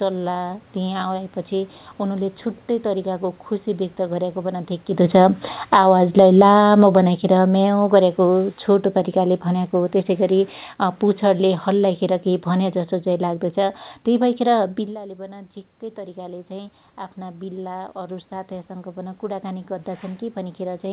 चल्ला ति आयापछि उनुले छुट्टै तरीकाको खुशी व्यक्त्त गर्याको पन धेक्किदो छ । आवाजलाई लामो बनाईखेर म्याउ गर्याको छोटो तरिकाले भन्याको ,त्यसैगरी पुछणले हल्लाईखेर कइ भन्याजसो चाहि लाग्दो छ । त्यइ भैखेर बिल्लाले पन झिक्कै तरिकाले आफ्ना बिल्ला अरु सात्यास‌ंग पन कुणाकानी गद्दा छनकी भनिखेर चाहि